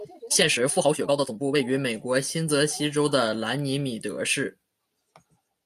现时富豪雪糕的总部位于美国新泽西州的兰尼米德市。